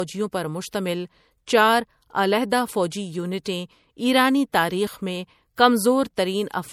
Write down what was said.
فوجیوں پرمشتمل چار، علاحدہ، فوجی یونٹیں ایرانی تاریخ میں کمزور ترین